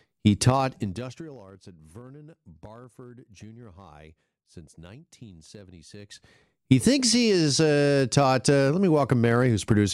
He taught industrial arts at Vernon Barford Junior High since 1976. He thinks he is uh, taught. Uh, let me welcome Mary, who's producing,